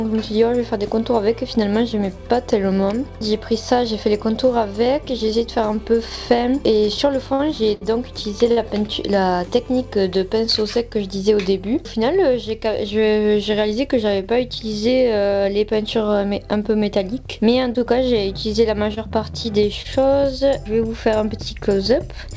je me suis dit oh, je vais faire des contours avec et finalement j'aimais pas tellement. J'ai pris ça, j'ai fait les contours avec, j'ai essayé de faire un peu fin. Et sur le fond, j'ai donc utilisé la, peinture, la technique de pinceau sec que je disais au début. Au final, euh, j'ai réalisé que j'avais pas utilisé euh, les peintures euh, un peu métalliques. Mais en tout cas, j'ai utilisé la majeure partie des choses. Je vais vous faire un petit close-up